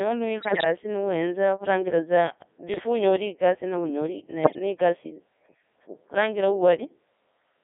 nuwikhare hasi, nuchenze khunda za before uhenze iyasi nanyola igasi khurangira uwali